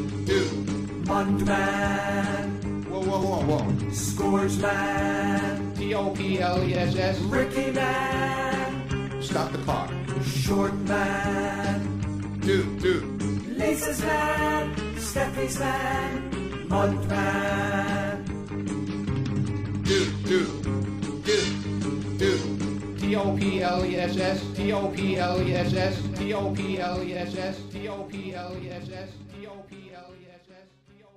Mund Man. Whoa, whoa, whoa, whoa. Scourge Man. P O P L E S S. Ricky Man. Stop the car. Short Man. Dude, dude. Lisa's Man. Steffi's Man. Mund Man. Dude, dude. Dude, dude. T O P L E S S. T O P L E S S. T O P L E S S. T O P L E S S. T O P L E S S.